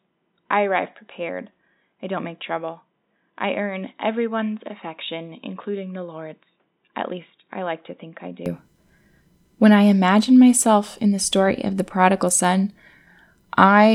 I arrive prepared. I don't make trouble. I earn everyone's affection, including the Lord's. At least, I like to think I do. When I imagine myself in the story of the prodigal son, I